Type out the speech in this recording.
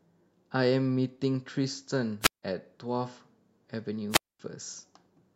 I am meeting Triston at Wharf Avenue first